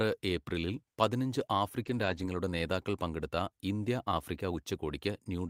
ഏപ്രിലിൽ പതിനഞ്ച് ആഫ്രിക്കൻ രാജ്യങ്ങളുടെ നേതാക്കൾ പങ്കെടുത്ത ഇന്ത്യ ആഫ്രിക്ക ഉച്ചകോടിക്ക്